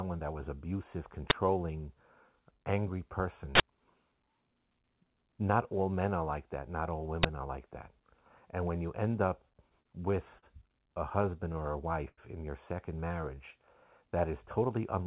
someone that was abusive, controlling, angry person, not all men are like that. Not all women are like that. And when you end up with a husband or a wife in your second marriage that is totally